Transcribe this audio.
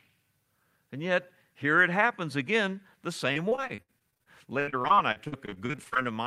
And yet, here it happens again the same way. Later on, I took a good friend of